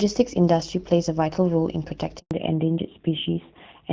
logistics industry plays a vital role in protecting the endangered species and